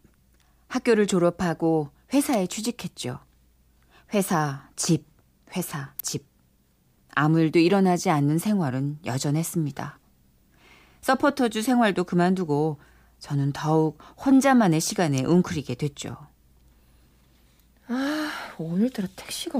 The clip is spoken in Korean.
학교를 졸업하고 회사에 취직했죠. 회사, 집, 회사, 집. 아무 일도 일어나지 않는 생활은 여전했습니다. 서포터즈 생활도 그만두고 저는 더욱 혼자만의 시간에 웅크리게 됐죠. 아, 오늘따라 택시가